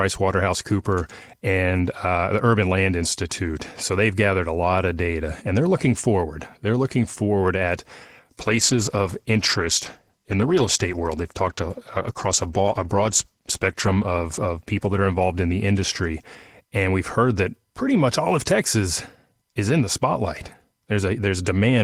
PricewaterhouseCooper, and uh, the Urban Land Institute. So they've gathered a lot of data, and they're looking forward. They're looking forward at places of interest in the real estate world. They've talked to, uh, across a, a broad spectrum of, of people that are involved in the industry, and we've heard that pretty much all of Texas is in the spotlight. There's a there's demand